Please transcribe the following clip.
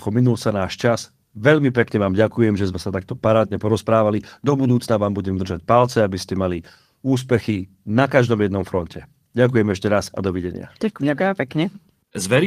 minul sa náš čas. Veľmi pekne vám ďakujem, že sme sa takto parádne porozprávali. Do budúcna vám budem držať palce, aby ste mali úspechy na každom jednom fronte. Ďakujem ešte raz a dovidenia. Ďakujem pekne. Z